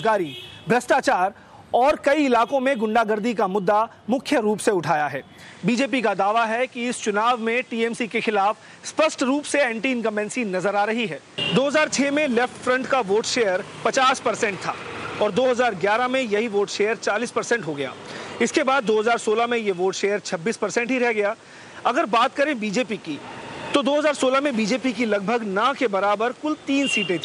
बेरोजगारी भ्रष्टाचार और कई इलाकों में गुंडागर्दी का मुद्दा मुख्य रूप से उठाया है बीजेपी का दावा है कि इस चुनाव में टीएमसी के खिलाफ स्पष्ट रूप से एंटी इनकमेंसी नजर आ रही है 2006 में लेफ्ट फ्रंट का वोट शेयर 50 परसेंट था और 2011 में यही वोट शेयर 40 परसेंट हो गया इसके बाद 2016 में ये वोट शेयर 26 परसेंट ही रह गया अगर बात करें बीजेपी की तो 2016 में बीजेपी की लगभग ना के बराबर कुल तीन सीटें